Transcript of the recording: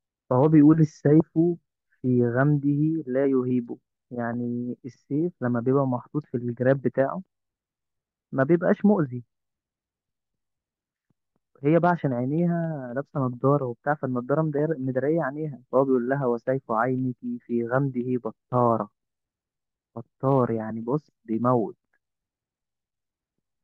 فهو بيقول السيف في غمده لا يهيبه يعني السيف لما بيبقى محطوط في الجراب بتاعه ما بيبقاش مؤذي هي بقى عشان عينيها لابسه نضاره وبتاع فالنضاره مدار- مدريه عينيها فهو بيقول لها وسيف عينك في غمده بطاره بطار يعني بص بيموت